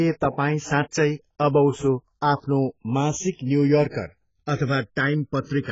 के तपाईँ साँच्चै अबउसो आफ्नो मासिक न्यू योर्कर अथवा टाइम पत्रिका